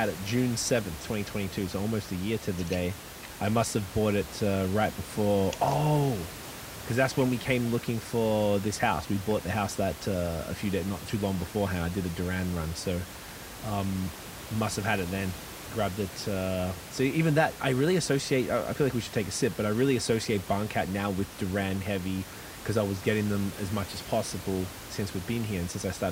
had it June seventh, twenty twenty two, so almost a year to the day. I must have bought it uh, right before. Oh, because that's when we came looking for this house. We bought the house that uh, a few days, not too long beforehand. I did a Durand run, so um, must have had it then grabbed it. Uh, so even that, I really associate. I feel like we should take a sip, but I really associate Barncat now with Durand Heavy because I was getting them as much as possible since we've been here and since I started